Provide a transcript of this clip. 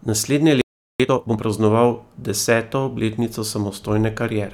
Naslednje leto bom praznoval deseto obletnico samostojne kariere.